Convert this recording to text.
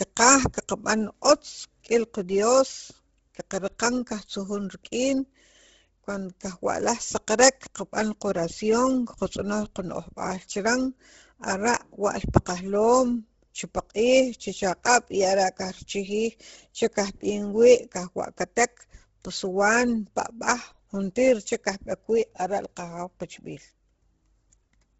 qakaj kakab'an li otz rik'in qa Dios qaqraqan qaj tzujun rik'in cuando kajwa'laj kisaqarek qab'an qoración qatzonoj qano'jb'al chiran ara' wa'l pi qajloom che paq'iij che chaq'ab' y ara' kajrichijij che kajb'in wii' kajwa'katek pi suwan, pab'aj juntir che kajb'eek wii' ara' li qajaaw qichb'iil.